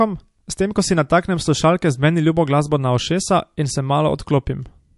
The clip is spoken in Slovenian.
s tem ko si nataknem slušalke z meni ljubo glasbo na ušesa in se malo odklopim.